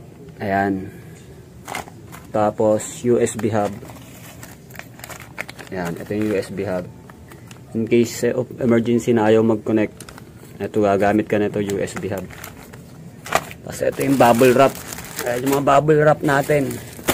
ayan tapos USB hub ayan ito yung USB hub in case eh, of emergency na ayaw mag connect ito gagamit ka na ito USB hub tapos ito yung bubble wrap ayan yung mga bubble wrap natin